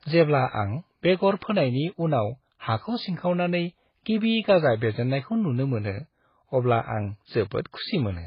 जेब्ला आं बेगर फोनायनि उनाव हाखौ सिंखावनानै गिबि गाजा बेरजेन्नायखौ नुनो मोनो अब्ला आं जोबोद खुसि मोनो।